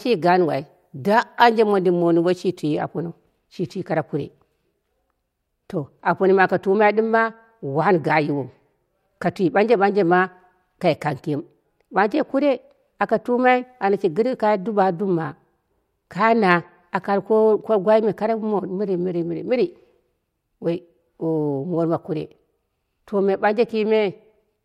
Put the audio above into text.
shi gaanɨu ai da ɓanje mondin man nini woi shi twi aponou shi twi kare kure, to apono mɨ aka tumai ɗɨmma wani a yiwou ka twi ɓanje ɓanje ma kai kang kiim ɓanje kure aka tumai ana ka gɨryi kai duɓdumma kai na aka al ko gwaine koro moot mɨrii mɨrii mɨrii oh woi moot ma kure. To me ɓanje kime